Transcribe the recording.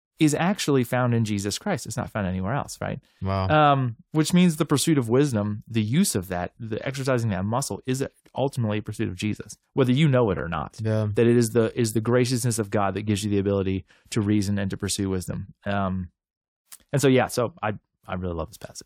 is actually found in Jesus Christ. It's not found anywhere else, right? Wow. Um, which means the pursuit of wisdom, the use of that, the exercising that muscle is ultimately a pursuit of Jesus, whether you know it or not. Yeah. That it is the is the graciousness of God that gives you the ability to reason and to pursue wisdom. Um, and so yeah, so I I really love this passage.